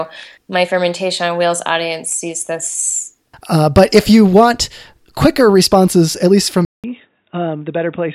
my fermentation on wheels audience sees this. Uh, but if you want quicker responses, at least from me, um, the better place